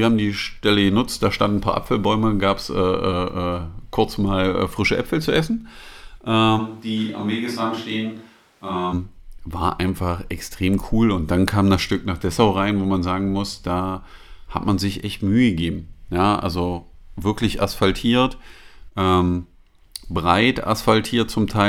Wir haben die Stelle genutzt, da standen ein paar Apfelbäume, gab es äh, äh, äh, kurz mal äh, frische Äpfel zu essen, ähm, die am Wegesrand stehen. Ähm, war einfach extrem cool. Und dann kam das Stück nach Dessau rein, wo man sagen muss, da hat man sich echt Mühe gegeben. Ja, also wirklich asphaltiert. Ähm, breit asphaltiert zum